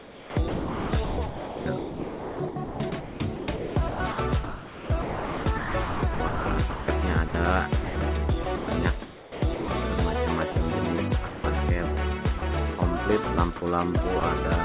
ya. wah skate-nya ada banyak macam-macam jenis aquascape komplit lampu-lampu ada